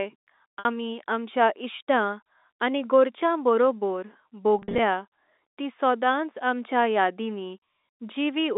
आमी आमच्या इष्टतम आणि घोरचेंम बरोबर। बोगलें ति सदांच आमच्या यादिनी जीवि